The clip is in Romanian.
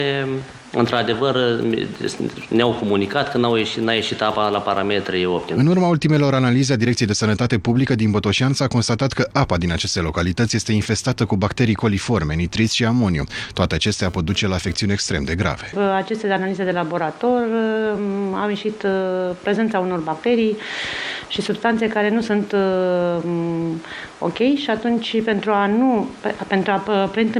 Într-adevăr, ne-au comunicat că n-a ieșit, ieșit apa la parametrii optimi. În urma ultimelor analize a Direcției de Sănătate Publică din Botoșan s-a constatat că apa din aceste localități este infestată cu bacterii coliforme, nitriți și amoniu. Toate acestea pot duce la afecțiuni extrem de grave. Ă, aceste analize de laborator ă, au ieșit ă, prezența unor bacterii și substanțe care nu sunt uh, ok și atunci pentru a nu pentru a uh,